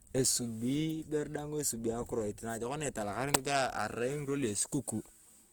esubi ebere daang esubi akirout naajokon na italakari taa arai akwaar na esukuku.